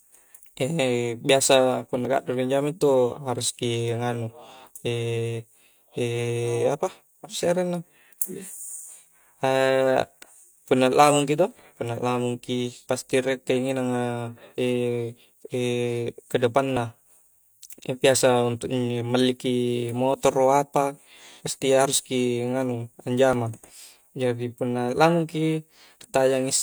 e' biasa punna ka'doroki anjama intu' haruski anganu' e' e' apa isse' arengna a' punna lamungki to, punna lamungki pasti re' kkengi na nga' e' kedepanna kah biasa melliki motoro apa pasti iya haruski nganu' anjama jadi punna lamungki' tajang